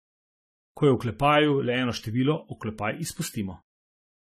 Ko je v oklepaju le eno število, oklepaj izpustimo.